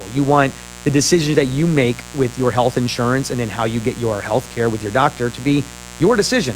You want the decisions that you make with your health insurance and then how you get your health care with your doctor to be your decision